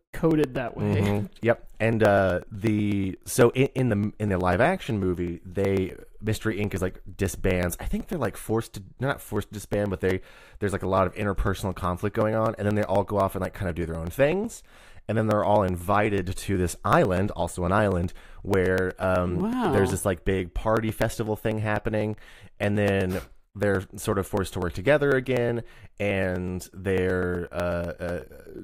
coded that way. Mm-hmm. Yep. And uh, the so in, in, the in the live action movie, they Mystery Inc is like disbands. I think they're like forced to not forced to disband, but they there's like a lot of interpersonal conflict going on, and then they all go off and like kind of do their own things. And then they're all invited to this island, also an island, where um, wow. there's this like big party festival thing happening. And then they're sort of forced to work together again, and they're uh, uh,